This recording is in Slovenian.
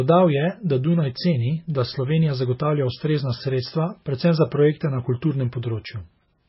Dodal je, da Dunaj ceni, da Slovenija zagotavlja ustrezna sredstva, predvsem za projekte na kulturnem področju.